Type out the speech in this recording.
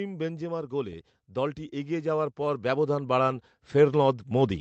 বেনজেমার গোলে দলটি এগিয়ে যাওয়ার পর ব্যবধান বাড়ান ফেরলঁদ মঁদি